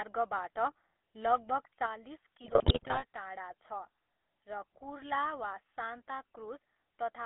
लगभग चालिस किलोमिटर टाढा छ र कुर्ला वा सान्ता क्रुज तथा